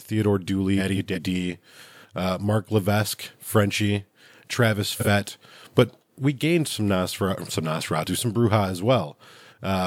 Theodore Dooley, Daddy D, uh, Mark Levesque, Frenchie, Travis Fett, but we gained some Nosferatu, some Nosferatu, some Brujah as well. Um,